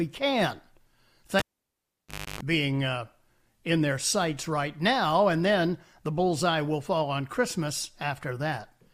can. being uh, in their sights right now, and then the bullseye will fall on Christmas after that.